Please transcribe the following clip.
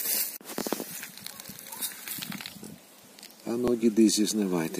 Ану, діди, зізнавайтесь.